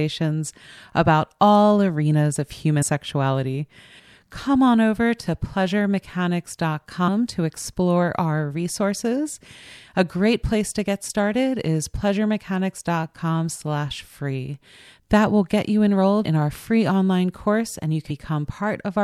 about all arenas of human sexuality. Come on over to PleasureMechanics.com to explore our resources. A great place to get started is PleasureMechanics.com/free. That will get you enrolled in our free online course, and you can become part of our